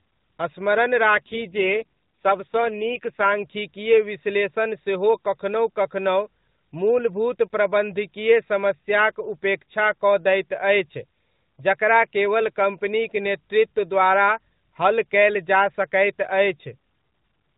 स्मरण राखी जे सबसँ नीक सांख्यिकीय विश्लेषण सेहो कखनहु कखनहु मूलभूत प्रबन्धकीय समस्याक उपेक्षा कऽ दैत अछि जकरा केवल कम्पनीक नेतृत्व द्वारा हल कयल जाय सकैत अछि।